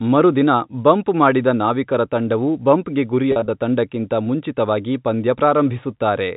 ಮರುದಿನ, ಬಂಪ್ ಮಾಡಿದ ನಾವಿಕರ ತಂಡವು ಬಂಪ್ಗೆ ಗುರಿಯಾದ ತಂಡಕ್ಕಿಂತ ಮುಂಚಿತವಾಗಿ ಪಂದ್ಯ ಪ್ರಾರಂಭಿಸುತ್ತಾರೆ.